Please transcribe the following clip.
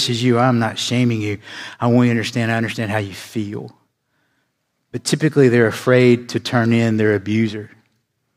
is you, I'm not shaming you. I want you to understand, I understand how you feel. But typically, they're afraid to turn in their abuser.